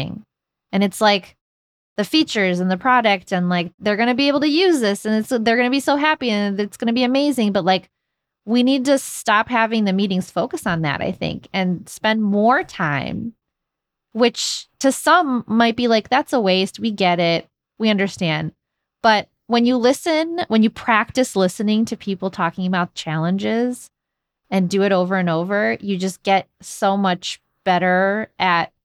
and it's like the features and the product and like they're going to be able to use this and it's they're going to be so happy and it's going to be amazing but like we need to stop having the meetings focus on that i think and spend more time which to some might be like, that's a waste. We get it. We understand. But when you listen, when you practice listening to people talking about challenges and do it over and over, you just get so much better at